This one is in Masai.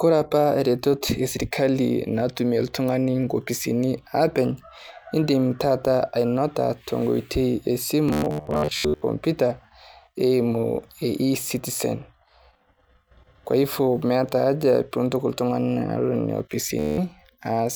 Kore apa retoto e sirikali naatume iltung'ani nkopisin apeny' idiim taata anota te nkotei e simu oshoo kompyuta eimu E-Citizen. kwa hivo meeta ajaa puuntoki iltung'ani aloo nenia ofisini aas